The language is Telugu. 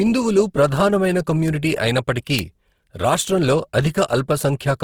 హిందువులు ప్రధానమైన కమ్యూనిటీ అయినప్పటికీ, రాష్ట్రంలో అధిక అల్పసంఖ్యాక